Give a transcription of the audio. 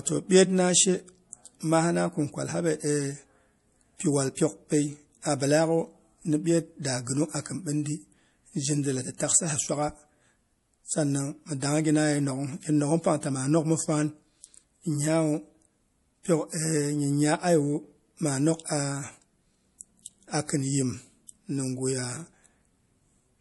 Wato ɓyeetnashe maana kin kwal habe pi wal pyok pei, abi laak ghu, nibyeet daa gɨnung akin ɓindi zhir ndila ti taksa hi swaggha. Sanang mi dangina ye nok'gh. Ye nok'gh pang ta maa nok mi fwaan, nyawu pyok nyinya ayewu maa nok akin yim nimghya